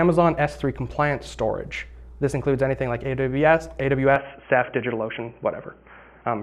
Amazon S3 compliant storage. This includes anything like AWS, AWS Ceph, DigitalOcean, whatever. Um,